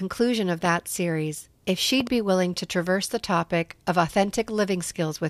conclusion of that series if she'd be willing to traverse the topic of authentic living skills with